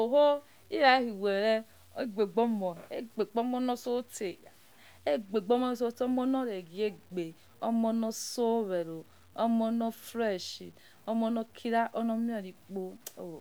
ire khughuere aigbe bo mo aigbe bo mo lo sose aigbe mo lore ghegbe omolo ose wero omo lo fresh oniolokia olopioi kpo